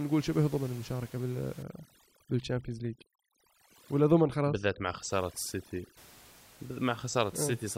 نقول شبه ضمن المشاركه بال آه، بالشامبيونز ليج. ولا ضمن خلاص بالذات مع خساره السيتي مع خساره إيه. السيتي صار